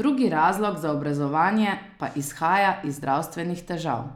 Drugi razlog za obrezovanje pa izhaja iz zdravstvenih težav.